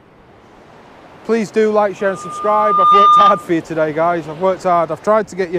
Please do like, share and subscribe. I've worked hard for you today, guys. I've worked hard. I've tried to get you